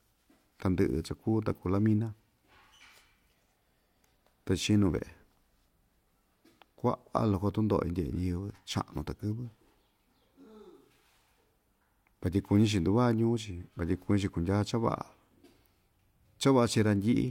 tandɨ'ɨ cha kuu ta kuu lamina ta ichinu ve'e kua'a loko tundo'o indye'e ñiyɨvɨ cha'nu takɨ́vɨ vatyi kuñi‑chi nduva'a ñuu‑chi vatyi kuñi‑chi kundyaa cha va'a cha va'a chii randyi'i